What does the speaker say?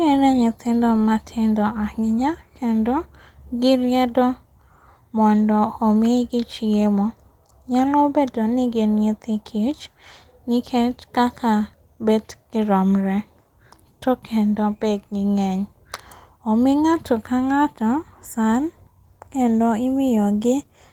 nyithindo matindo ahinya, kendo giriedo mondo omigi chiemo. Nyalo bedoni gin nyithi kich nikech kaka bet giromre to kendo be ging'eny. Omi ng'ato kang'ato san kendo imiyogi